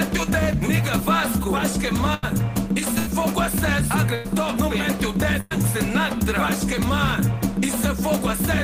mete o dedo, niga Vasco, faz queimar. Isso é fogo aceso. Agrestop, não mete o dedo. Frank Sinatra, faz queimar. Isso é fogo aceso.